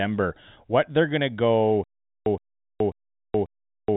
December what they're going to go That